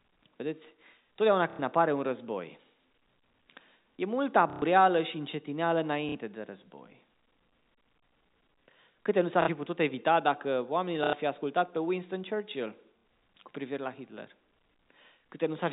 Vedeți, totdeauna când apare un război, e multă abureală și încetineală înainte de război. Câte nu s-ar fi putut evita dacă oamenii l-ar fi ascultat pe Winston Churchill cu privire la Hitler. Câte nu s-ar